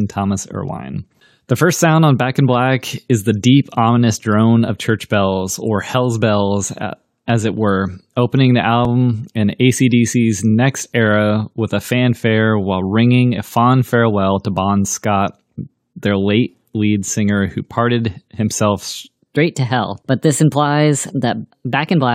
Thomas Erlewine. The first sound on Back in Black is the deep, ominous drone of church bells, or hell's bells, as it were, opening the album and ACDC's next era with a fanfare while ringing a fond farewell to Bon Scott, their late lead singer who parted himself straight to hell. But this implies that Back in Black